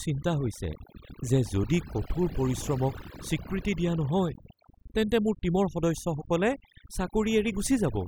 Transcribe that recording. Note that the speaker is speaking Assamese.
চিন্তা হৈছে যে যদি কঠোৰ পৰিশ্ৰমক স্বীকৃতি দিয়া নহয় তেন্তে মোৰ টীমৰ সদস্যসকলে চাকৰি এৰি গুচি যাব।